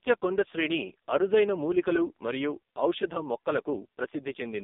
కొండ శ్రేణి అరుదైన మూలికలు మరియు ఔషధ మొక్కలకు ప్రసిద్ధి చెందింది.